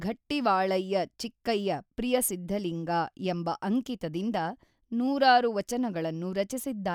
ಘಟ್ಟಿವಾಳಯ್ಯ ಚಿಕ್ಕಯ್ಯ ಪ್ರಿಯ ಸಿದ್ಧಲಿಂಗಾ ಎಂಬ ಅಂಕಿತದಿಂದ ನೂರಾರು ವಚನಗಳನ್ನು ರಚಿಸಿದ್ದಾನೆ.